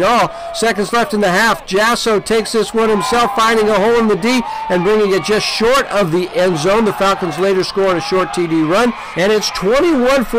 all. Seconds left in the half. Jasso takes this one himself, finding a hole in the D and bringing it just short of the end zone. The Falcons later score on a short TD run, and it's 21